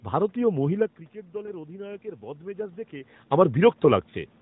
ভারতীয় মহিলা ক্রিকেট দলের অধিনায়কের বদমেজাজ দেখে আমার বিরক্ত লাগছে।